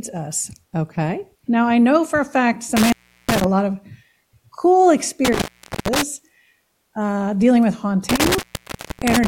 us. Okay. Now, I know for a fact, Samantha, a lot of cool experiences uh, dealing with hauntings